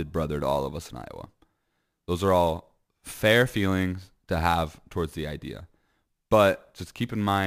brother to all of us in Iowa. Those are all fair feelings to have towards the idea. But just keep in mind